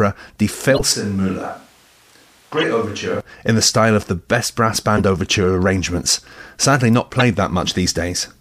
Die Felsenmühle. Great overture in the style of the best brass band overture arrangements, sadly not played that much these days.